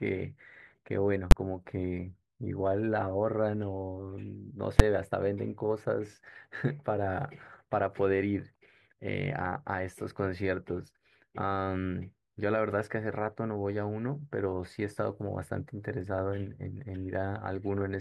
que, que bueno, como que igual la ahorran o no sé, hasta venden cosas para, para poder ir eh, a, a estos conciertos. Yo la verdad es que hace rato no voy a uno, pero sí he estado como bastante interesado en, en- en ir a alguno en